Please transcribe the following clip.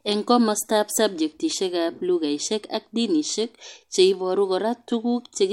Eng komostaab subjetishekab lughaishek ak dinishek, cheiboru kora tuguk